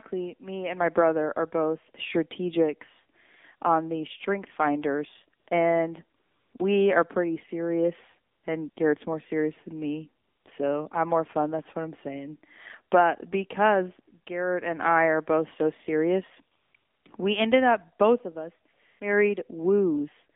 Ironically, me and my brother are both strategics on the strength finders, and we are pretty serious, and Garrett's more serious than me. So I'm more fun. That's what I'm saying. But because Garrett and I are both so serious, we ended up, both of us, married woos